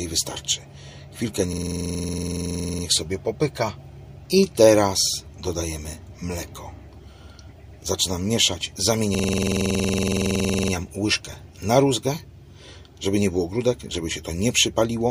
jej wystarczy. Chwilkę niech sobie popyka, i teraz dodajemy mleko. Zaczynam mieszać, zamieniam łyżkę na rózgę, żeby nie było grudek, żeby się to nie przypaliło.